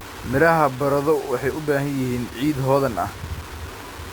Midhaha baradho waxay u baahan yihiin ciid hodan ah.